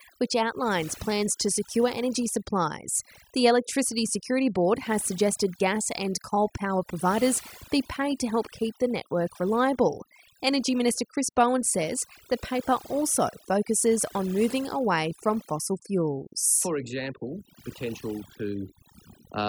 which outlines plans to secure energy supplies. The Electricity Security Board has suggested gas and coal power providers be paid to help keep the network reliable. Energy Minister Chris Bowen says the paper also focuses on moving away from fossil fuels. For example, potential to uh,